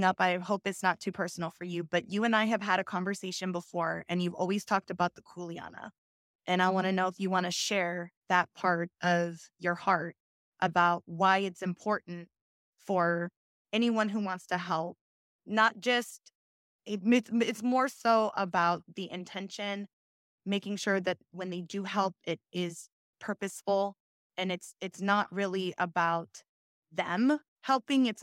up. I hope it's not too personal for you, but you and I have had a conversation before and you've always talked about the Kuleana. And I want to know mm-hmm. if you want to share that part of your heart about why it's important for anyone who wants to help, not just eh, it's more so about the intention, making sure that when they do help, it is purposeful and it's it's not really about them helping it's